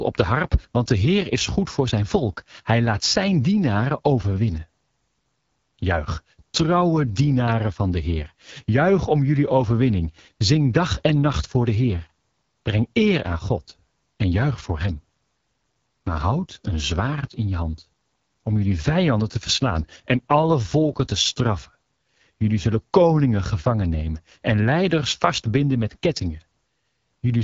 op de harp, want de Heer is goed voor zijn volk. Hij laat zijn dienaren overwinnen. Juich, trouwe dienaren van de Heer. Juich om jullie overwinning. Zing dag en nacht voor de Heer. Breng eer aan God en juich voor Hem. Maar houd een zwaard in je hand om jullie vijanden te verslaan en alle volken te straffen. Jullie zullen koningen gevangen nemen en leiders vastbinden met kettingen. Jullie